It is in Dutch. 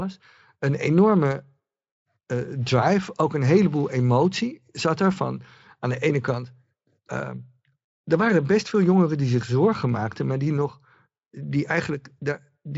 alles. Een enorme eh, drive, ook een heleboel emotie zat er van. Aan de ene kant, eh, er waren best veel jongeren die zich zorgen maakten, maar die nog, die eigenlijk, die